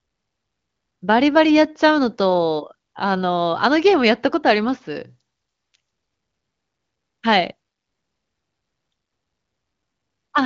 バリバリやっちゃうのと、あの、あのゲームやったことありますはい。あ、